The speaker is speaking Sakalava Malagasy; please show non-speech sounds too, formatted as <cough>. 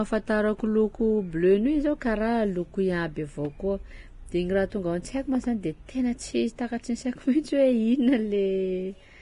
fahafantarako loko bleu nuit zao karaha loko iaby avao koa, de gny raha tonga ao an-tsaiko ma zany de tena tsy takatsy ny saiko mihitsy <laughs> hoe inona le